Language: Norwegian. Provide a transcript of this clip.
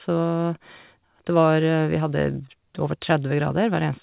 Så det var vi hadde over tredve grader hver eneste